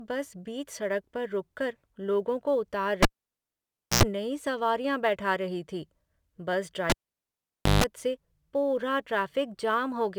बस बीच सड़क पर रुककर लोगों को उतार नई सवारियां बैठा रही थी। बस ड्राइवर हरकत से पूरा ट्रैफिक जाम हो